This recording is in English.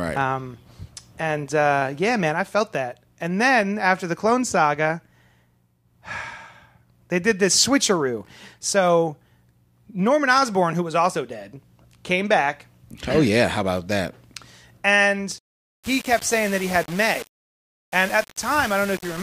Right. Um, and uh, yeah, man, I felt that. And then after the Clone Saga, they did this switcheroo. So Norman Osborn, who was also dead, came back. Oh yeah, how about that? And he kept saying that he had May. And at the time, I don't know if you